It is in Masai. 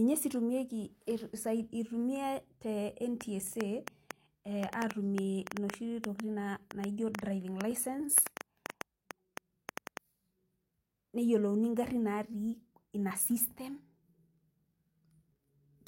sii etumieki, itumiae te ntsa aatumie inoshi tokitin naijo, driving license neyiolouni garin natii ina system ninye